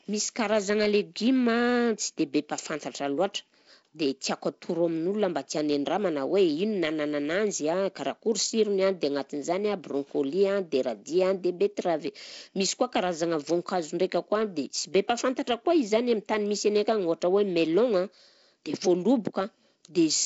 Misy karazagna legioma tsy dia be mpahafantatra loatra dia tiako atoro amin'olona mba tiany andramana hoe ino nanana ananzy a, karakory sirony a, dia agnatin'izany a broncoli a, dia radis a, dia betiravy, misy koa karazagna voankazo ndraika koa dia sy be mpahafantatra koa izy zany amin'ny tany misy anay akagny ohatra hoe melon-gna dia voaloboka a dia